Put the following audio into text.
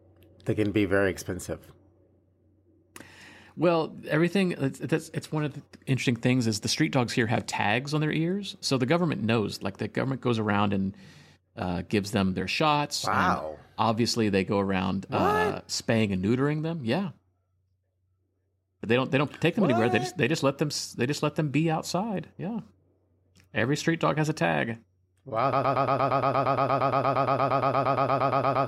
They can be very expensive. Well, everything that's it's, one of the interesting things is the street dogs here have tags on their ears, so the government knows. Like the government goes around and uh, gives them their shots. Wow. Obviously, they go around uh, spaying and neutering them. Yeah. They don't they don't take them what? anywhere. They just they just let them they just let them be outside. Yeah. Every street dog has a tag. Wow,